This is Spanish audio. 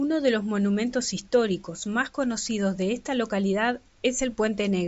Uno de los monumentos históricos más conocidos de esta localidad es el Puente Negro.